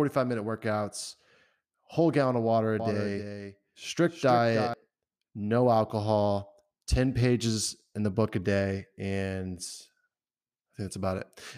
45 minute workouts whole gallon of water a day, strict diet, no alcohol, 10 pages in the book a day. And I think that's about it.